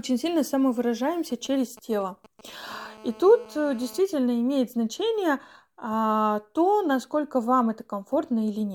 очень сильно самовыражаемся через тело. И тут э, действительно имеет значение а, то, насколько вам это комфортно или нет.